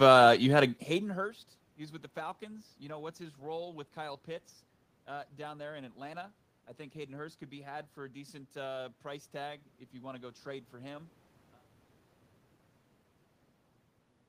uh you had a Hayden Hurst. He's with the Falcons. You know what's his role with Kyle Pitts uh, down there in Atlanta? I think Hayden Hurst could be had for a decent uh, price tag if you want to go trade for him. Um, Zach Ertz was there. I mean, mm-hmm. there